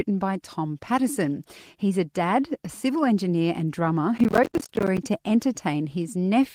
written by Tom Patterson. He's a dad, a civil engineer, and drummer who wrote the story to entertain his nephew.